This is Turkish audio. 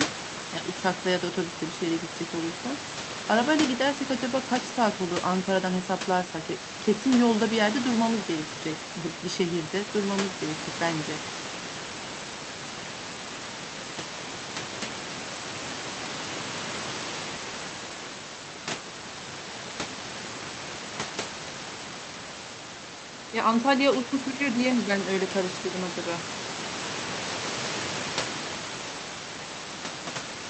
Yani uçakla ya da otobüsle bir şeyle gidecek olursan. Arabayla gidersek acaba kaç saat olur Ankara'dan hesaplarsak? Ya Kesin yolda bir yerde durmamız gerekecek. Mesela bir şehirde durmamız gerekecek bence. Ya Antalya uzun sürüyor diye mi ben öyle karıştırdım acaba?